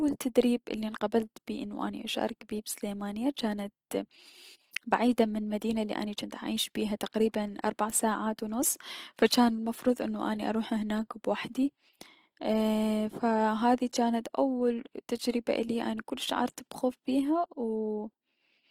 اول تدريب اليا الي اني انقبلت بيه انو اني اشارك بيه بسليمانية جانت بعيدة من المدينة الي اني جنت اعيش بيها تقريبا اربع ساعات و نص فجان المفروض انو اني اروح هناك و وحدي ايي- فهذي جانت اول تجربة اليا اني كلش شعرت بخوف بيها و